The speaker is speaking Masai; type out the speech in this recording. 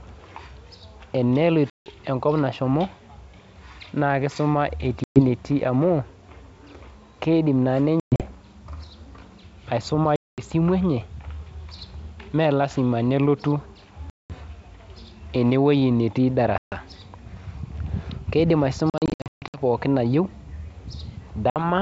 enepoyie enkop nashomo na kisuma etii enetii amu kidim na ninye aisumai tesimu enye melasima nelotu enewoi natii darasa kidim aisumai esaa pooki nayieu, dama